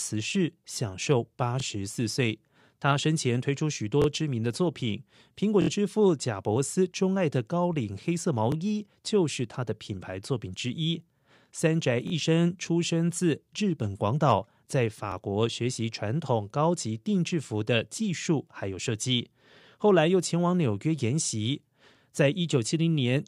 辞世，享受八十四岁。他生前推出许多知名的作品，苹果之父贾伯斯钟爱的高领黑色毛衣就是他的品牌作品之一。三宅一生出生自日本广岛，在法国学习传统高级定制服的技术还有设计，后来又前往纽约研习。在一九七零年